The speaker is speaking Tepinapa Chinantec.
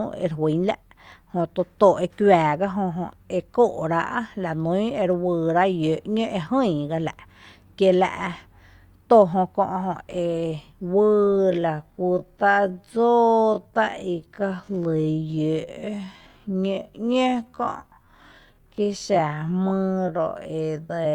ere juýn lá’, jötu to e kuⱥⱥ gájö jö ekóo’rá’ lanún ere uyyrá’ yǿǿ’ ´ñǿ jÿÿ gá la’, kiela’ to jö uyy lakú tá’ dsóo tá’ y ka jlí yǿǿ’ ´ñǿ, kí xa jmýy edse